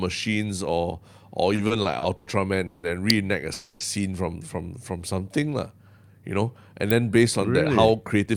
machines or or even like Ultraman and reenact a scene from from from something la, you know and then based on really? that how creatively